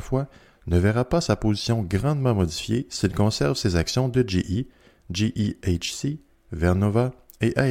ne verra pas sa position grandement modifiée s'il conserve ses actions de GE, GEHC, Vernova et